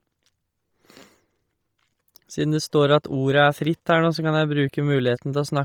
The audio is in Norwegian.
Siden det står at ordet er fritt her nå, så kan jeg bruke muligheten til å